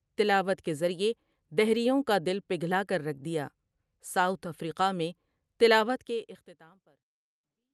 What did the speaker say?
تلاوت کے ذریعے دہریوں کا دل پگھلا کر رکھ دیا ساؤتھ افریقہ میں تلاوت کے اختتام پر بیس